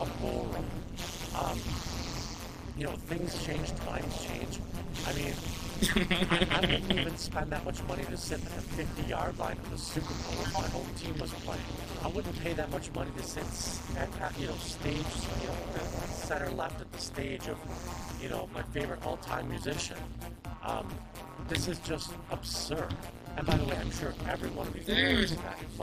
a moron. Um, you know, things change, times change. I mean, I, wouldn't even spend that much money to sit at the 50 yard line of the Super Bowl if my home team was playing. I wouldn't pay that much money to sit at, at you know stage you know the center left at the stage of you know my favorite all time musician. Um, this is just absurd. And by the way, I'm sure every one of these dude,